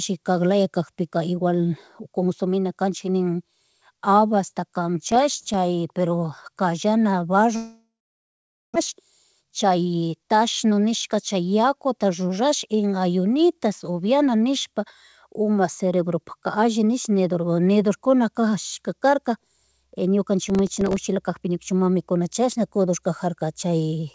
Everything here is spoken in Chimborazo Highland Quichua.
alli kaglaya kacpika igual, cosumina kanchik habas ta kamchash chay pero kallana barro, kanchash chay tashno neshka chay yakuta rurash en ayunitas upina nenshpa uma cerebro puka alli nish nedork nedorlkuna kash karka ñukanchik uchilakacpika ñukanchik mamikuna chash kudur kajaka chay